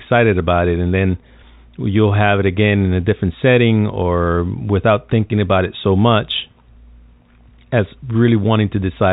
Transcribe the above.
excited about it, and then you'll have it again in a different setting or without thinking about it so much as really wanting to decide